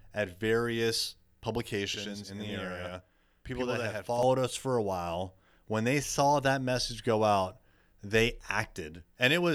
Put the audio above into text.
at various publications in the area, people that had followed us for a while. When they saw that message go out, they acted. And it